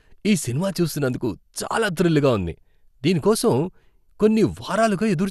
ఈ సినిమా చూస్తున్నందుకు చాలా థ్రిల్గా ఉంది! దీని కోసం కొన్ని వారాలుగా ఎదురు